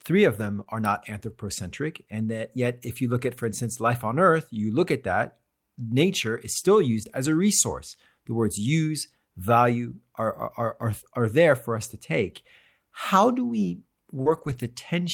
three of them are not anthropocentric. And that yet, if you look at, for instance, life on Earth, you look at that, nature is still used as a resource. The words use, value are, are, are, are there for us to take. How do we work with the tension